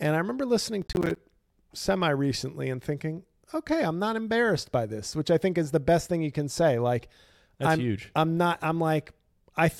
And I remember listening to it semi recently and thinking, okay, I'm not embarrassed by this, which I think is the best thing you can say. Like, that's I'm, huge. I'm not, I'm like, I